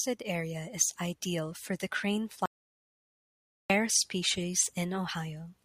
area is ideal for the crane-fly rare species in Ohio.